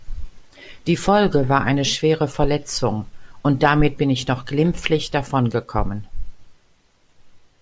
Die Folge war eine schwere Verletzung und damit bin ich noch glimpflich davon gekommen.